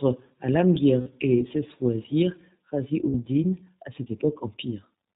entre Alamgir et ses Wazir, Ghazi-ud-Din, à cette époque, empirent.